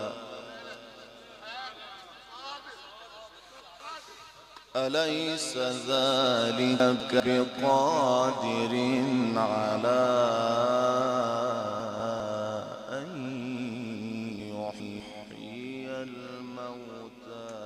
أليس ذلك بقادر على أن